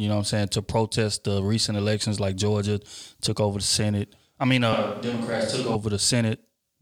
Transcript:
You know what I'm saying to protest the recent elections, like Georgia took over the Senate. I mean, uh, Democrats took over the Senate.